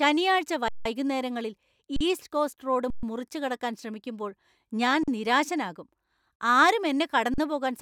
ശനിയാഴ്ച വൈകുന്നേരങ്ങളിൽ East Coast Road മുറിച്ചുകടക്കാൻ ശ്രമിക്കുമ്പോൾ ഞാൻ നിരാശനാകും, ആരും എന്നെ കടന്നുപോകാൻ